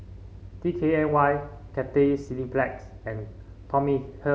D K N Y Cathay Cineplex and Tommy